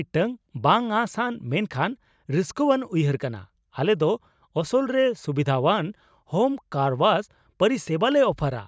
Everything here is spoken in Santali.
ᱢᱤᱫᱴᱟᱝ ᱵᱟᱝᱼᱟᱸᱥ ᱟᱱ ᱢᱮᱱᱠᱷᱟᱱ ᱨᱟᱥᱠᱟᱹᱣᱟᱱ ᱩᱭᱦᱟᱹᱨ ᱠᱟᱱᱟ ! ᱟᱞᱮ ᱫᱚ ᱟᱥᱚᱞᱨᱮ ᱥᱩᱵᱤᱫᱷᱟᱣᱟᱱ ᱦᱳᱢ ᱠᱟᱨ ᱳᱣᱟᱥ ᱯᱚᱨᱤᱥᱮᱵᱟᱞᱮ ᱚᱯᱷᱟᱨᱟ